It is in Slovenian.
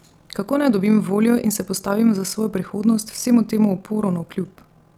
Kako naj dobim voljo in se postavim za svojo prihodnost vsemu temu uporu navkljub?